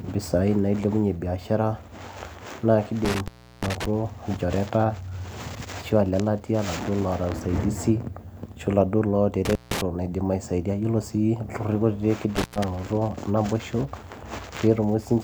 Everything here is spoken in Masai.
impisai nailepunyie biashara naa kidim ilchoreta ashu lelatia laduo loota usaidizi ashu laduo loota naidim aisaidia yiolo sii ilturruri kutitik kidim anoto naboisho peetumoki sininche